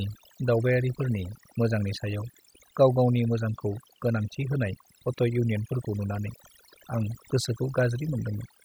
दावबायारिफोरनि मोजांनि सायाव गाव-गावनि मोजांखौ गोनांथि होनाय अट' इउनियनफोरखौ नुनानै आं गोसोखौ गाज्रि मोनदोंमोन।